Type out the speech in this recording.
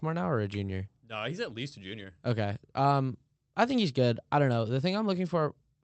now or a junior? No, he's at least a junior. Okay. Um, I think he's good. I don't know. The thing I'm looking for,